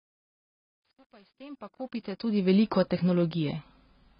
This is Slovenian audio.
Skupaj s tem pa kupite tudi veliko tehnologije.